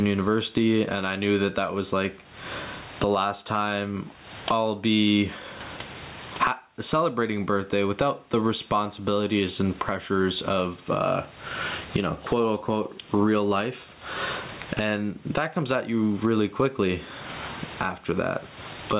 in university and I knew that that was like the last time I'll be ha- celebrating birthday without the responsibilities and pressures of uh, you know, quote unquote real life. And that comes at you really quickly after that.